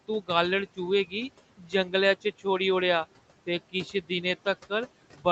गालढ़-चूहे गी जंगलै च छोड़ी ओड़ेआ ते किश दिनें तक्कर